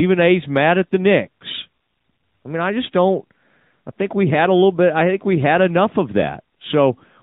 Stephen A's mad at the Knicks. I mean, I just don't. I think we had a little bit. I think we had enough of that. So